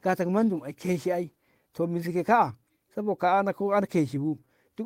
gatak mandu keshi ai gorzo ke kaa'a to mizi ke kaa'a sabo ka an keshi bu duk